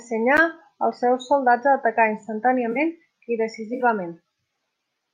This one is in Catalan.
Ensenyà als seus soldats a atacar instantàniament i decisivament.